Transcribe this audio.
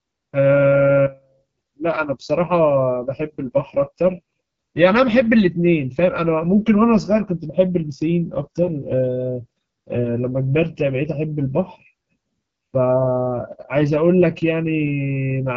أه لا انا بصراحه بحب البحر اكتر يعني انا بحب الاثنين فاهم انا ممكن وانا صغير كنت بحب البسين اكتر أه أه لما كبرت بقيت احب البحر فعايز اقول لك يعني